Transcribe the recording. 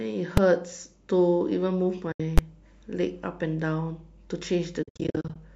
it hurts to even move my leg up and down to change the gear